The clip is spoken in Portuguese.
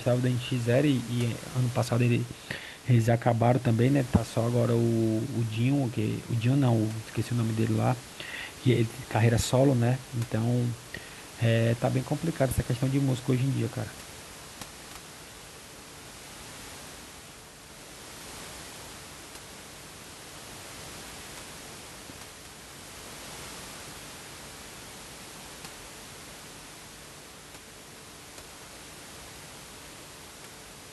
do N X Zero e, e, eh, ano passado ele, eles acabaram também, né? Tá só agora o, o Dinho, que, o Dinho não, esqueci o nome dele lá. E ele tem carreira solo, né? Então, é, tá bem complicado essa questão de música hoje em dia, cara.